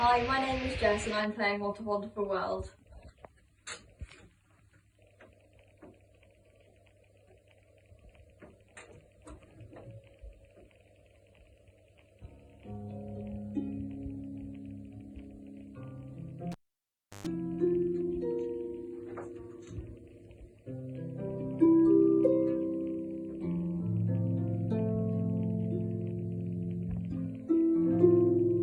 Hi, my name is Jess and I'm playing What a Wonderful World.